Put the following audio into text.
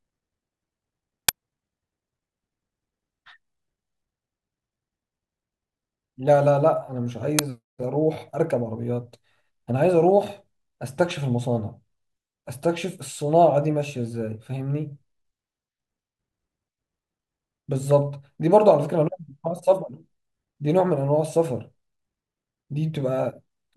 لا لا لا انا مش عايز اروح اركب عربيات انا عايز اروح استكشف المصانع استكشف الصناعه دي ماشيه ازاي فاهمني بالظبط دي برضو على فكره نوع من انواع السفر دي نوع من انواع السفر دي بتبقى